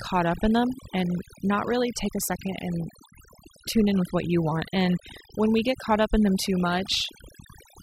caught up in them and not really take a second and tune in with what you want. And when we get caught up in them too much,